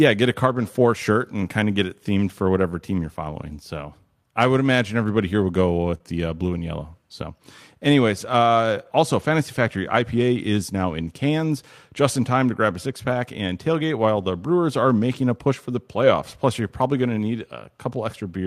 Yeah, get a Karben4 shirt and kind of get it themed for whatever team you're following. So I would imagine everybody here would go with the uh, blue and yellow. So, anyways, uh, also Fantasy Factory IPA is now in cans, just in time to grab a six pack and tailgate while the Brewers are making a push for the playoffs. Plus, you're probably going to need a couple extra beers